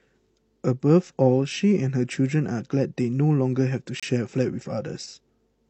above all she and her children are glad they no longer have to share a flat with others